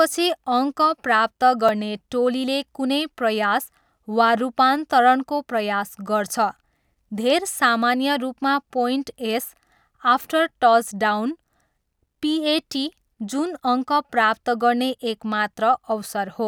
अङ्क प्राप्त गर्ने टोलीले कुनै प्रयास वा रूपान्तरणको प्रयास गर्छ, धेर सामान्य रूपमा points, after touchdown PAT, जुन अङ्क प्राप्त गर्ने एकमात्र अवसर हो।